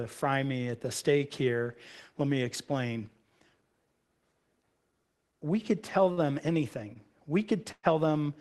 fry me at the stake here, let me explain. We could tell them anything. We could tell them,